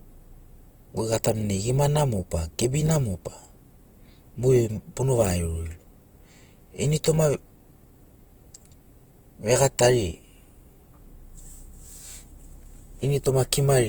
goi gatamu ne gima namo ba gebi namo ba mogeri bono vaga aerori ititoma vegatari initoma kimari